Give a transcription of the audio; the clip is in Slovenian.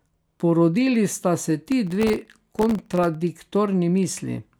Porodili sta se ti dve kontradiktorni misli.